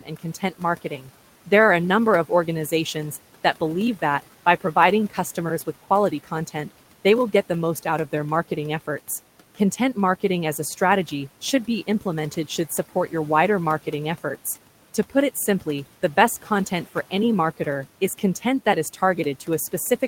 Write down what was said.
and content marketing. There are a number of organizations that believe that by providing customers with quality content, they will get the most out of their marketing efforts. Content marketing as a strategy should be implemented should support your wider marketing efforts. To put it simply, the best content for any marketer is content that is targeted to a specific